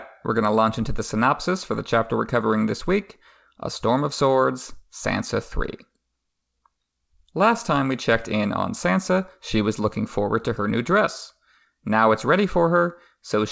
we're going to launch into the synopsis for the chapter we're covering this week A Storm of Swords, Sansa 3. Last time we checked in on Sansa, she was looking forward to her new dress. Now it's ready for her, so